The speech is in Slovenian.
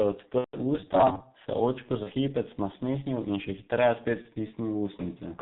odprl usta, se očku hipec nasmehnil in še hitreje spet stisnil ustnice.